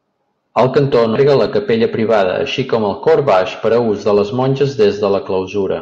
El cantó la capella privada, així com el cor baix per a ús de les monges des de la clausura.